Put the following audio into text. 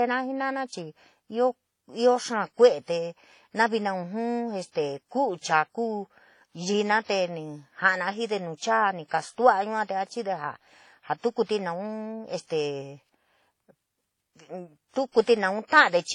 jenara chii ioo, ioo xaa kuere te na vina ujun kúu chaa kuu yiina te ni ja´ana jide nuu chaa ni ka skua´a yua te achide jaa tu kuíti naun este tu kuetí naun ta´ade chii